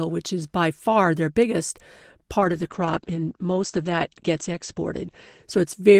which is by far their biggest part of the crop, and most of that gets exported. So it's very